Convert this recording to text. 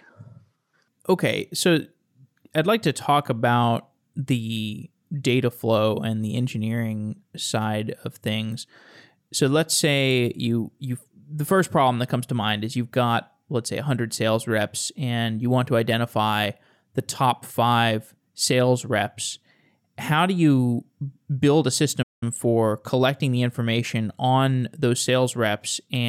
Okay, so I'd like to talk about the data flow and the engineering side of things. So let's say you you the first problem that comes to mind is you've got let's say 100 sales reps and you want to identify the top 5 sales reps how do you build a system for collecting the information on those sales reps